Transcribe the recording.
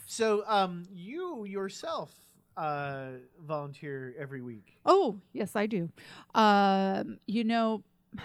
So um, you yourself uh, volunteer every week. Oh yes, I do. Um, you know,